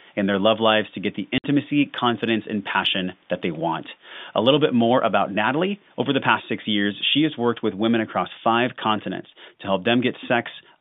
in their love lives to get the intimacy, confidence, and passion that they want. A little bit more about Natalie. Over the past six years, she has worked with women across five continents to help them get sex